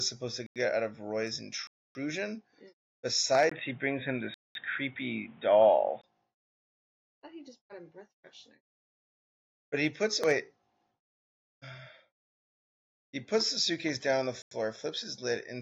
supposed to get out of Roy's intrusion. Mm. Besides, he brings him this creepy doll. I thought he just brought him breath freshener. But he puts wait. He puts the suitcase down on the floor, flips his lid.